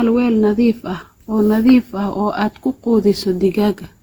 weel nadiif ah oo nadiif ah oo aad ku quudiso digaagga.